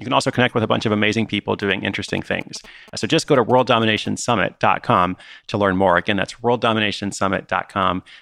can also connect with a bunch of amazing people doing interesting things. So just go to worlddominationsummit.com to learn more. Again, that's worlddominationsummit.com.